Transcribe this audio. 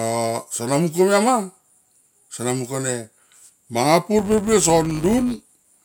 o sona mung komia ma sona mung kone manga pur birbir son dun